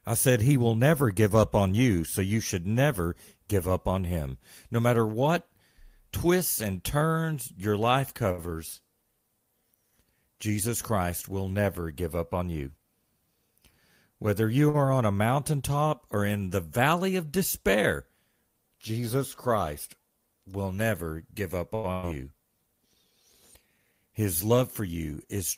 I said, He will never give up on you, so you should never give up on Him. No matter what twists and turns your life covers, Jesus Christ will never give up on you. Whether you are on a mountaintop or in the valley of despair, Jesus Christ will never give up on you. His love for you is